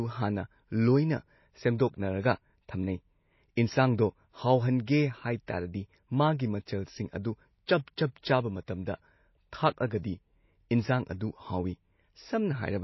ꯍꯥꯟꯅ ꯂꯣꯏꯅ ꯁꯦꯝꯗꯣꯛꯅꯔꯒ ꯊꯝꯅꯩ ꯏꯟꯁꯥꯡꯗꯣ ꯍꯥꯎꯍꯟꯒꯦ ꯍꯥꯏ ꯇꯥꯔꯗꯤ ꯃꯥꯒꯤ ꯃꯆꯜꯁꯤꯡ ꯑꯗꯨ ꯆꯞ ꯆꯞ ꯆꯥꯕ ꯃꯇꯝꯗ ꯊꯥꯛꯑꯒꯗꯤ ꯏꯟꯖꯥꯡ ꯑꯗꯨ ꯍꯥꯎꯋꯤ ꯁꯝꯅ ꯍꯥꯏꯔꯕꯗ